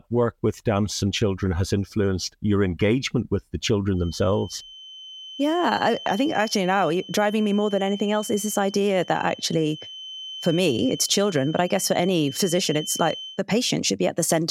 work with dance and children has influenced your engagement with the children themselves. Yeah, I, I think actually now driving me more than anything else is this idea that actually for me, it's children, but I guess for any physician, it's like the patient should be at the center